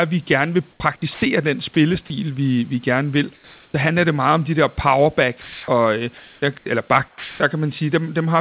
at vi gerne vil praktisere den spillestil, vi, vi gerne vil, så handler det meget om de der powerbacks, og, øh, der, eller backs, der kan man sige, dem, dem, har,